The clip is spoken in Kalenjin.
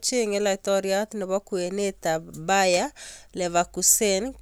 kochenge laitoriat nebo kwenet ab Bayer Leverkusen